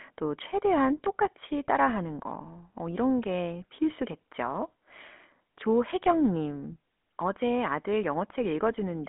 또 최대한 똑같이 따라하는 거. 어, 이런 게 필수겠죠? 조혜경님. 어제 아들 영어책 읽어주는데